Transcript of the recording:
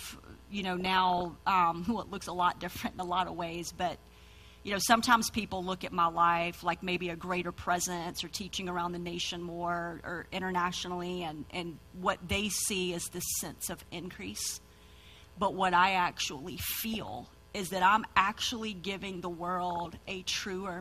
you know, now, um, well, it looks a lot different in a lot of ways, but you know, sometimes people look at my life like maybe a greater presence or teaching around the nation more or internationally, and, and what they see is this sense of increase but what I actually feel is that I'm actually giving the world a truer